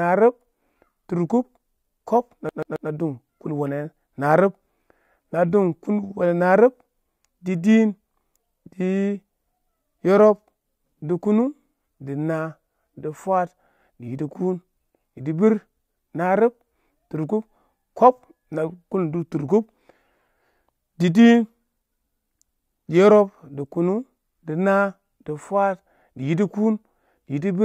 harib tʊrkʊb kib. na dʊm kʊl wene narɪb na dɔm kʊl wena harib dɪ dɪɪn dɪ yɪrɪb dɪ kʊnʊng dɪ nan dɪ fwaadi dɪ yidi kuun dɪ biir dɪ narɪb tʊrkʊb kib na kʊl tʊrkʊb dɪ dɪɪn dɪ yɪrɪb dɪ. kʊnʊng dɪ naa dɪ fwaad dɪ yidi kuun dɪ biir